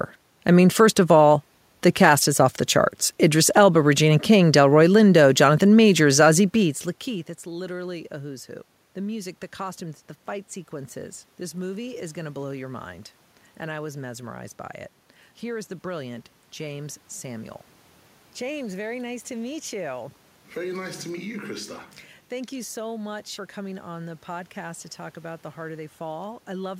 I mean, first of all, the cast is off the charts. Idris Elba, Regina King, Delroy Lindo, Jonathan Major, Zazie Beetz, Lakeith, it's literally a who's who. The music, the costumes, the fight sequences. This movie is going to blow your mind. And I was mesmerized by it. Here is the brilliant Jeymes Samuel. Jeymes, very nice to meet you. Very nice to meet you, Krista. Thank you so much for coming on the podcast to talk about The Harder They Fall. I love